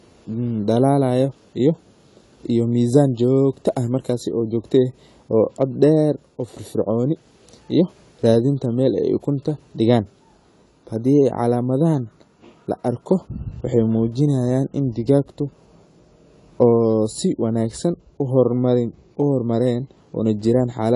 dalayo iyo misan jogto ah markasi oo jogti ah oo cod deer oo firforconi iyo radinta meel ay ukunta d8gan, hadhi an calamadahan laarko waxy mujinihayan in digagtu oo si wanagsan u hor mareen unajiraan halad